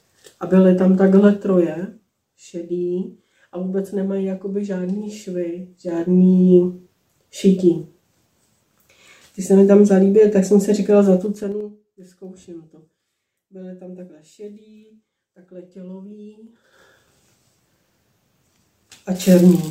a byly tam takhle troje, šedý a vůbec nemají jakoby žádný švy, žádný šití. Když se mi tam zalíbily, tak jsem si říkala za tu cenu vyzkouším to. Byly tam takhle šedý, takhle tělový a černý.